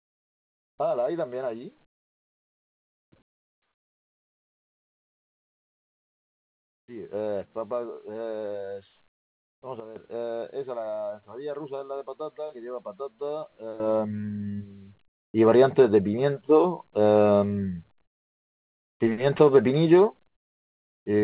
Ah, la hay también allí. Sí, eh, papa, eh, vamos a ver, eh, esa la ensaladilla rusa es la de patata, que lleva patata eh, y variantes de pimiento, eh, pimiento, pepinillo, y también